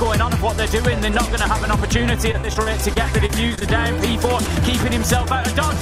going on, of what they're doing. They're not going to have an opportunity at this rate to get the defuser down. P4 keeping himself out of dodge.